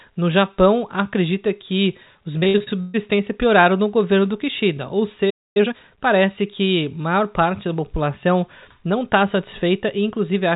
no Japão acredita que os meios de subsistência pioraram no governo do Kishida, ou seja, parece que a maior parte da população não está satisfeita e, inclusive, acha